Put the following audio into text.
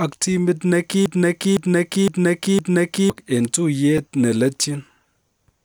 ak timit ne kim en tuiyet ne letyin.